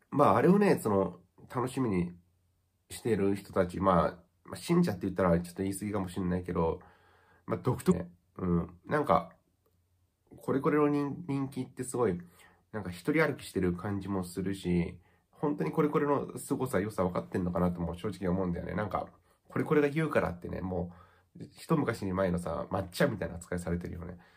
まあ、あれをね、その、楽しみにしている人たち、まあ、まあ、信者って言ったらちょっと言い過ぎかもしれないけど、まあ、独特ね。うん。なんか、これこれの人気ってすごい、なんか一人歩きしてる感じもするし、本当にこれこれの凄さ、良さ分かってんのかなとも正直思うんだよね。なんか、これこれが言うからってね、もう、一昔に前のさ、抹茶みたいな扱いされてるよね。